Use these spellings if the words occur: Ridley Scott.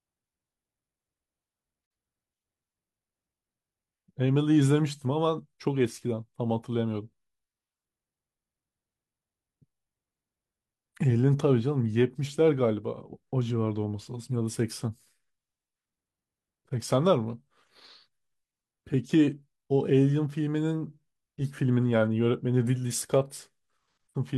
Emily'yi izlemiştim ama çok eskiden. Tam hatırlayamıyorum. Elin tabii canım. 70'ler galiba. O o civarda olması lazım. Ya da 80. 80'ler mi? Peki o Alien filminin ilk filminin yani yönetmeni Ridley Scott'ın